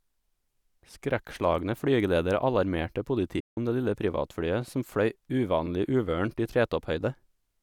Skrekkslagne flygeledere alarmerte politiet om det lille privatflyet, som fløy uvanlig uvørent i tretopphøyde.